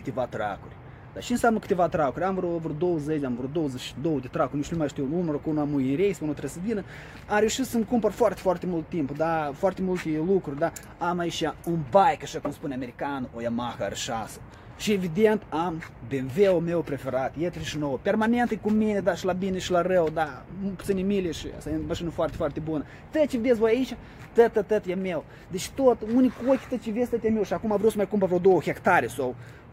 câteva tracuri. Dar ce înseamnă câteva tracuri? Am vreo, vreo 20, am vreo 22 de tracuri, nici nu mai știu numărul, că unul am un race, unul trebuie să vină. Am reușit să-mi cumpăr foarte, foarte mult timp, da? Foarte multe lucruri, da? Am aici un bike, așa cum spune americanul, o Yamaha R6. Și evident am BMW-ul meu preferat, E39, permanent e cu mine, da, și la bine și la rău, da, puțin mile și asta e o mașină foarte, foarte bună. Tă ce vezi voi aici, tă, tă, tă, e meu. Deci tot, unii cu ochii, tă ce vezi, tă, e meu. Și acum vreau să mai cumpăr vreo două hectare sau,